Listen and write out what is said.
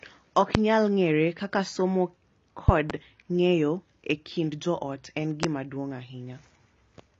Ok nyal ng’ere kaka somo kod ng’eyo e kind joot en gima duong’ ahinya.